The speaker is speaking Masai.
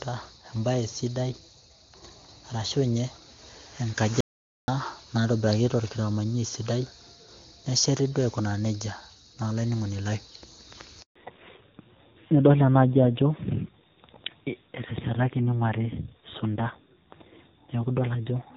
embaye sidai arashu ninye nkaji naitobiraki temanyai sidai, nesheti duo aikunaa neja olainaningoni lai, nidol enaaji ajo eteshetaki neinguari sunta, neeku idol ajo